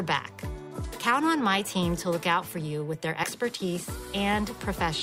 back Count on my team to look out for you with their expertise and